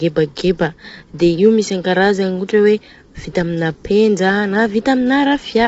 gebageba. Dia io misy ankarazagna ohatra hoe vita amina penja na vita amina rafia.